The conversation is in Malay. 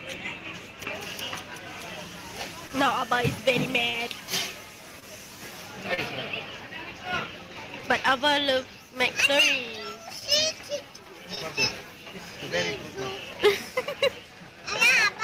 No, Abah is very mad. But Abah love McFlurry. Abah, this is very good one. Abah, Abah.